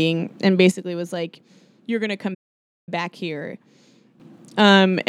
reading and basically was like, "You're gonna come back here," um,